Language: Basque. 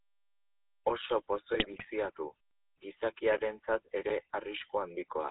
Oso pozoi bizia du, gizakiarentzat ere arrisku handikoa.